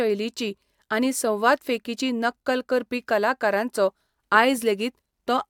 शैलिची आनी संवादफेकीची नक्कल करपी कलाकारांचो आयज लेगीत, तो